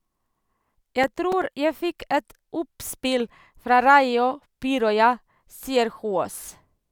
Jeg tror jeg fikk et oppspill fra Raio Piiroja, sier Hoås.